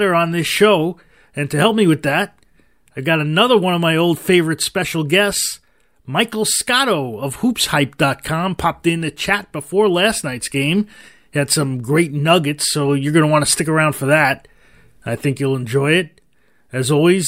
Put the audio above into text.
on this show. And to help me with that, I got another one of my old favorite special guests, Michael Scotto of hoopshype.com, popped in the chat before last night's game. He had some great nuggets, so you're going to want to stick around for that. I think you'll enjoy it. As always,